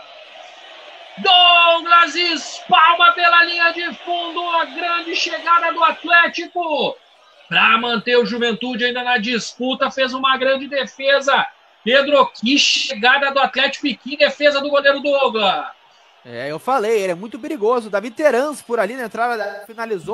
Douglas espalma pela linha de fundo. A grande chegada do Atlético. Para manter o Juventude ainda na disputa, fez uma grande defesa. Pedro, que chegada do Atlético e que defesa do goleiro Douglas. É, eu falei, ele é muito perigoso. Davi Terans por ali na entrada da finalizou.